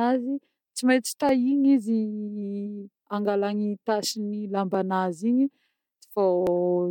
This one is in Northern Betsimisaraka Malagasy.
tsy mentsy tahiny izy angalany tasy ny lamban'azy igny fô